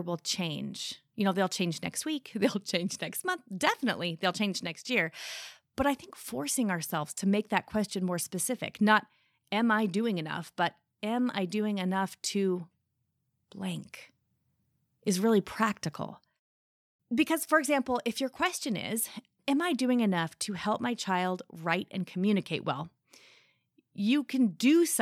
will change. You know, they'll change next week, they'll change next month, definitely, they'll change next year. But I think forcing ourselves to make that question more specific, not am I doing enough, but am I doing enough to blank is really practical. Because, for example, if your question is, Am I doing enough to help my child write and communicate well? You can do